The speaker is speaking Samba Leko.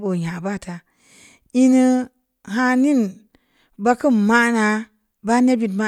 oo nya baa taa ineu hanin ba keum ma’na ba nebid